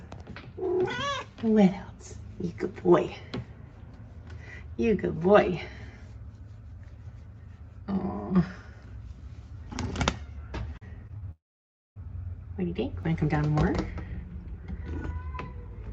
What else? You good boy. You good boy. Aw. What do you think? Want to come down more?